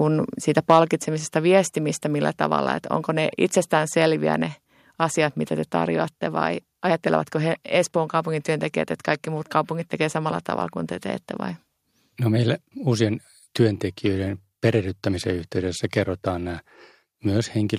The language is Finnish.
kuin siitä palkitsemisesta viestimistä millä tavalla, että onko ne itsestään selviä ne asiat, mitä te tarjoatte vai ajattelevatko he Espoon kaupungin työntekijät, että kaikki muut kaupungit tekee samalla tavalla kuin te teette vai? No meille uusien työntekijöiden perehdyttämisen yhteydessä kerrotaan nämä myös